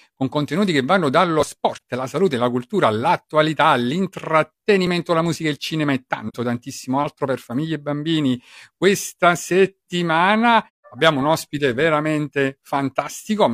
con contenuti che vanno dallo sport, la salute, la cultura, l'attualità, l'intrattenimento, la musica, il cinema e tanto tantissimo altro per famiglie e bambini. Questa settimana Abbiamo un ospite veramente fantastico,